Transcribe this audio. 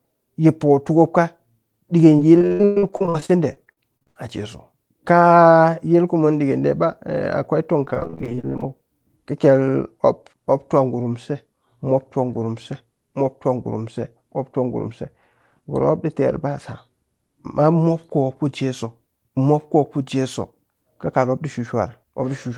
yi pootukup ka ɗikɨn yil ku mwase ɗe a jesu, kaa yil ku mun ɗikɨn ɗe a akwai tongkɨkam ɗikɨn yil muw kɨ kyel mop mop tuwa ngurum se, moptuwa ngurum se, mop tuwwa ngurum se, mop tuwa ngurum se, ngurum mop ɗi ter ba sam amma mop ku mop ku jesu mop ku jesu kɨ kat mop ɗi shishwar, mop ɗi shishwar